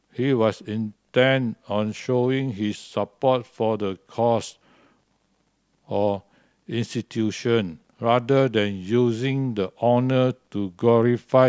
he was intent on showing his support for the cause or institution rather than using the honour to glorify